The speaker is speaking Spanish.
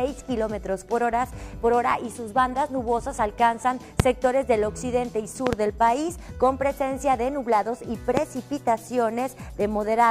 kilómetros por hora, por hora y sus bandas nubosas alcanzan sectores del occidente y sur del país con presencia de nublados y precipitaciones de moderadas